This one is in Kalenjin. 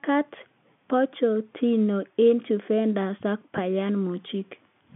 Magaat Pochettino eng Juventas ak Bayan Munich